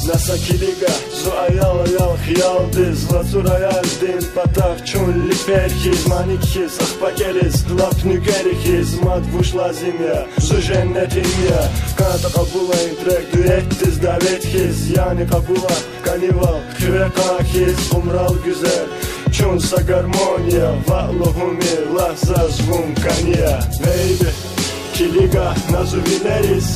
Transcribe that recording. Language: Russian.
Nasa kiliga zu ayal ayal xiyaldiz Latur ayaldin patak çun liperkiz Manikiz akpakeliz glap nügerikiz Mat vuş lazim ya zu cennetin ya Kanta kabula intrek düettiz davetkiz Yani kabula kanival küve kakiz Umral güzel Чунса гармония Валухуми за звумканья Бейби Килига назу билерис